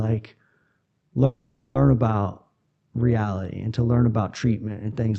like learn about reality and to learn about treatment and things